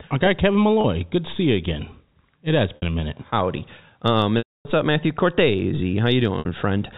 Okay, Kevin Malloy. Good to see you again. It has been a minute. Howdy. Um, what's up, Matthew Cortese? How you doing, friend?